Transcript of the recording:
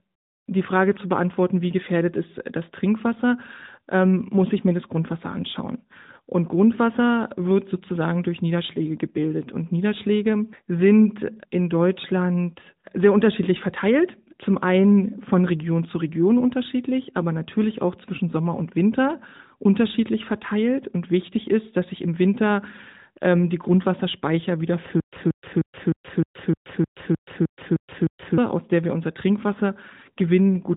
die Frage zu beantworten, wie gefährdet ist das Trinkwasser, ähm, muss ich mir das Grundwasser anschauen. Und Grundwasser wird sozusagen durch Niederschläge gebildet. Und Niederschläge sind in Deutschland sehr unterschiedlich verteilt. Zum einen von Region zu Region unterschiedlich, aber natürlich auch zwischen Sommer und Winter unterschiedlich verteilt und wichtig ist, dass sich im Winter ähm, die Grundwasserspeicher wieder füllen aus der wir unser Trinkwasser gewinnen, gut